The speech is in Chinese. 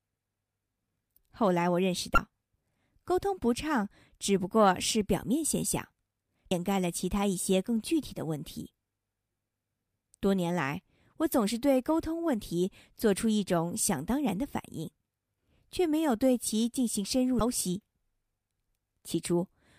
后来我认识到，沟通不畅只不过是表面现象，掩盖了其他一些更具体的问题。多年来。我总是对沟通问题做出一种想当然的反应，却没有对其进行深入剖析。起初，